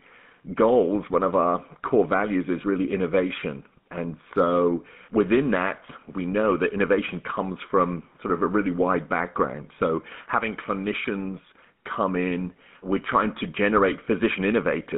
goals, one of our core values is really innovation. And so within that, we know that innovation comes from sort of a really wide background. So having clinicians come in. We're trying to generate physician innovators,